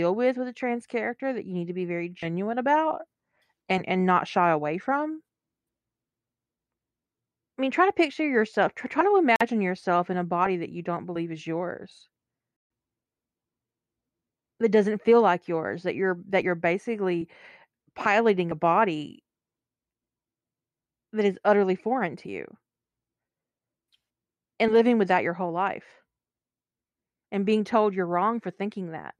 with with a trans character that you need to be very genuine about and, and not shy away from. I mean, try to picture yourself, try, try to imagine yourself in a body that you don't believe is yours. That doesn't feel like yours, that you're that you're basically piloting a body that is utterly foreign to you and living with that your whole life and being told you're wrong for thinking that